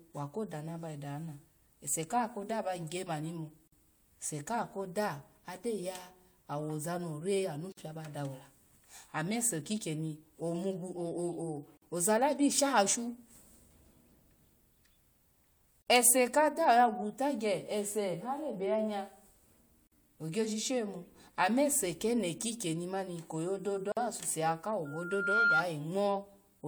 wa ko yidanu aba yi da nu lo, ase ka koda ba gya mani imbo ese ka koda agyo ya awo ozano yira anu pioba dawo la amese ikikyeni zalabi sha hoshu ase kada oya gutagya ese hari ese yanye, ogyo jije omo ama ese kikyeni kwoyo daho asuse ya kawo ga dodaho ga yo ngmo